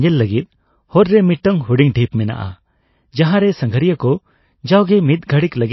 ᱧᱮᱧᱮᱞ ᱞᱟᱹᱜᱤᱫ ᱦᱚᱨ ᱨᱮ ᱢᱤᱫᱴᱟᱝ ᱦᱩᱰᱤᱧ ᱰᱷᱤᱯ ᱢᱮᱱᱟᱜᱼᱟ, ᱡᱟᱦᱟᱸᱨᱮ ᱥᱟᱸᱜᱷᱟᱨᱤᱭᱟᱹ ᱠᱚ ᱡᱟᱣᱜᱮ ᱢᱤᱫ ᱜᱷᱟᱹᱲᱤᱡᱽ